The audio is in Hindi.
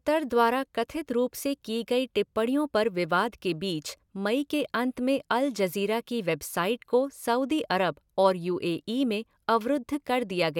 कतर द्वारा कथित रूप से की गई टिप्पणियों पर विवाद के बीच मई के अंत में अल जज़ीरा की वेबसाइट को सऊदी अरब और यू ए ई में अवरुद्ध कर दिया